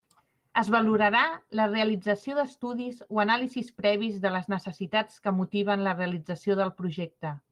Es valorarà la realització d'estudis o anàlisis previs de les necessitats que motiven la realització del projecte.